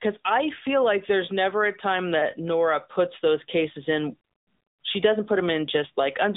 because I feel like there's never a time that Nora puts those cases in. She doesn't put them in just like I'm